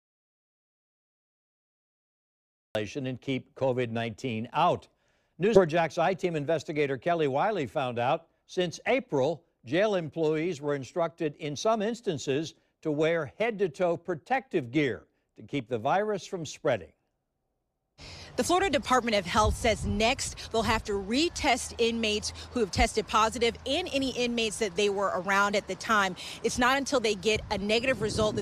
population and keep COVID 19 out. News 4 Jax I team investigator Kelly Wiley found out since April, jail employees were instructed in some instances to wear head to toe protective gear to keep the virus from spreading. The Florida Department of Health says next they'll have to retest inmates who have tested positive and any inmates that they were around at the time. It's not until they get a negative result that